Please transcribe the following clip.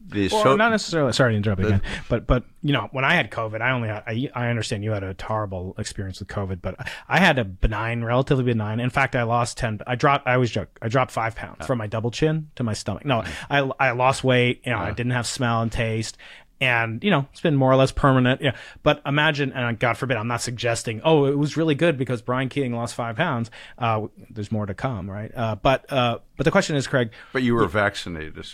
the well, show- not necessarily. Sorry to interrupt the, again, but but you know when I had COVID, I only had, I I understand you had a terrible experience with COVID, but I had a benign, relatively benign. In fact, I lost ten. I dropped. I always joke. I dropped five pounds oh. from my double chin to my stomach. No, mm. I I lost weight. You know, I uh-huh. didn't have smell and taste and you know it's been more or less permanent yeah but imagine and god forbid i'm not suggesting oh it was really good because brian keating lost five pounds uh, there's more to come right uh, but uh, but the question is craig but you were vaccinated